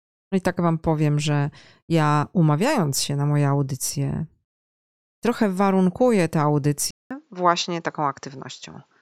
No i tak wam powiem, że ja umawiając się na moje audycje, trochę warunkuję te audycje właśnie taką aktywnością.